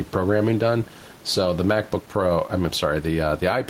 programming done. So the MacBook Pro, I'm sorry, the uh, the iPad